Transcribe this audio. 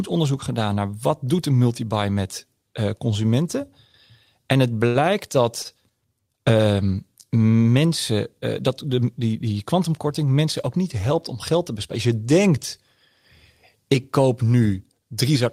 onderzoek gedaan naar wat doet een multibuy met uh, consumenten. En het blijkt dat ehm, mensen, eh, dat de, die, die kwantumkorting mensen ook niet helpt om geld te besparen. je denkt, ik koop nu drie zakken